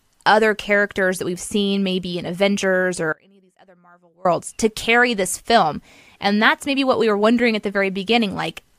other characters that we've seen maybe in Avengers or worlds to carry this film. And that's maybe what we were wondering at the very beginning like